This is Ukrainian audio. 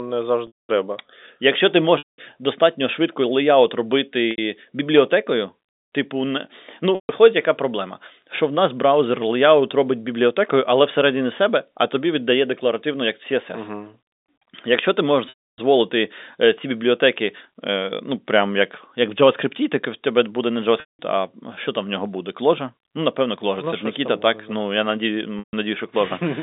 не завжди треба. Якщо ти можеш достатньо швидко леяут робити бібліотекою. Типу, не... ну, виходить, яка проблема? Що в нас браузер layout робить бібліотекою, але всередині себе, а тобі віддає декларативно як CSS. Угу. Якщо ти можеш дозволити е, ці бібліотеки, е, ну прям як як в JavaScript, так в тебе буде не JavaScript, а що там в нього буде? Кложа? Ну, напевно, кложа. Ну, це ж Нікіта, так? Ну я надію, маю надію, що кложа.